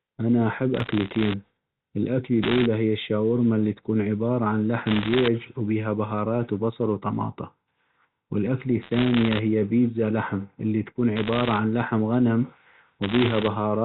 انا احب اكلتين ، الاكلي الاولى هي الشاورما ، اللي تكون عبارة عن لحم جيج وبيها بهارات وبصل وطماطا ، والاكلي الثانية هي بيتزا لحم ، اللي تكون عبارة لحم غنم وبيها بهارات